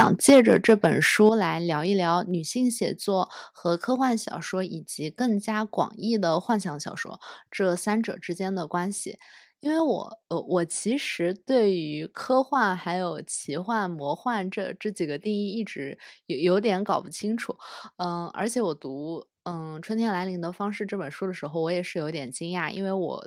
想借着这本书来聊一聊女性写作和科幻小说，以及更加广义的幻想小说这三者之间的关系。因为我，呃，我其实对于科幻、还有奇幻、魔幻这这几个定义，一直有有点搞不清楚。嗯，而且我读《嗯春天来临的方式》这本书的时候，我也是有点惊讶，因为我。